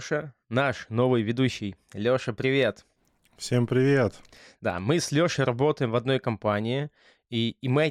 Лёша, наш новый ведущий. Лёша, привет! Всем привет! Да, мы с Лёшей работаем в одной компании, и, и мы